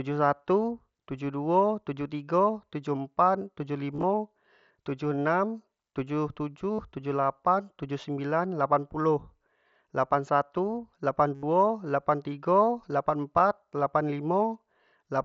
tujuh satu, tujuh duo, tujug tigo, tujuh empat, tujuh limo, tujuh enam, tujuh tujuh, tujuh lapan, tujuh sembilan, lapan puluh, lapan satu, lapan duo, lapan tigo, lapan empat, lapan limo,